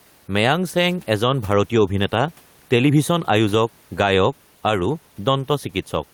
মেয়াং চেং এজন ভাৰতীয় অভিনেতা, টেলিভিছন আয়োজক, গায়ক আৰু দন্ত চিকিৎসক।